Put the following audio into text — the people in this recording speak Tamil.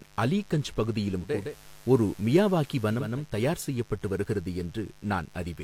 அலீகஞ்ஜ் பகுதியிலும் கூட ஒரு மியாவாகி வனம் தயார் செய்யப்பட்டு வருகிறது என்று நான் அறிவேன்.